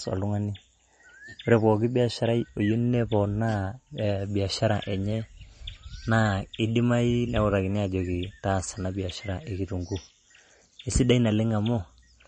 oltungani. ore pooki biasharai oyieu neponaa biashara enye naa idimayu neutakini ajoki taasa ena biashara e kitunguu . Isidai amu